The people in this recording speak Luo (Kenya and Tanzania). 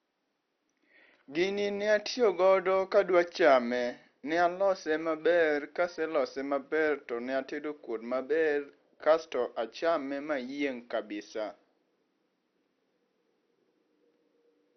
Gini ne atiyogodo kadwa chame, ne alose maber kaselose maber to neatedo kuon maber kasto achame mayieng' kabisa.